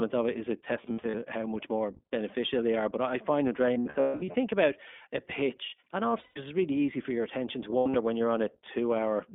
element of it is a testament to how much more beneficial they are. But I, I find them draining. So when you think about a pitch, and also just really easy for your attention to wander when you're on a two-hour